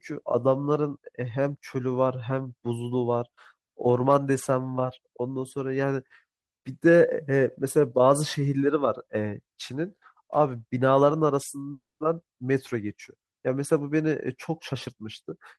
adamların e, hem çölü var hem buzulu var. Orman desem var. Ondan sonra yani Bir de e, mesela bazı şehirleri var e, Çin'in. Abi binaların arasından metro geçiyor. Ya mesela bu beni e, çok şaşırtmıştı.